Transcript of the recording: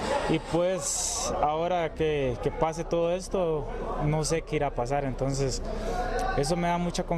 y pues ahora que, pase todo esto no sé qué irá a pasar, entonces eso me da mucha